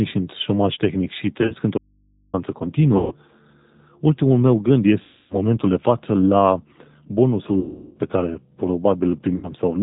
în șomaj tehnic și trăiesc într-o nesiguranță continuă, ultimul meu gând este momentul de față la bonusul pe care probabil îl primeam sau